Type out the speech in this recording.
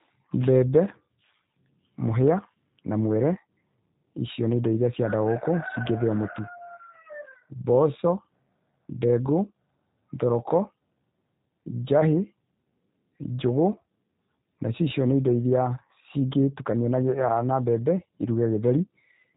Mbembe, mũhia na mwere icio nĩ indo iria cihanda gũkũcingĩthĩo mũtu, mboco, ndengu, thoroko ,njahĩ, njũgũ na cio icio nĩ indo irĩa cingĩtukanio na mbembe iruge gĩtheri,